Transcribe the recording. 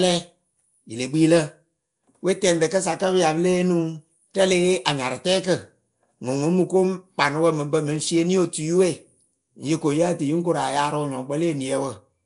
lɛɛ yɨ le kpii lǝ. We tɛŋ rɨkɨsa kǝ́ pɨ ya pɨ lée yee onuŋ rɛ le yee anyarɨtɛɛkǝ, ŋwɨŋwɨ ŋ mɨ ko m kpanɨwǝ mɨ ŋ pǝ mɨ ŋ fieeri otuyɨwe. Ŋyɨ ko yǝh tɨ yɨ ŋ koru ayaa rɨ wɨnyɔŋkpǝ le eniyǝ wǝ.